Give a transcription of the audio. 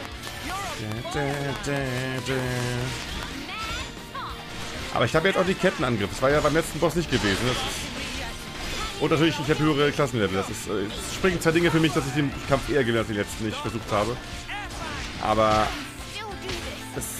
Aber ich habe jetzt auch die Kettenangriff. Das war ja beim letzten Boss nicht gewesen. Und natürlich, ich habe höhere Klassenlevel. Das ist, äh, springen zwei Dinge für mich, dass ich den Kampf eher gewinne als den letzten, nicht versucht habe. Aber das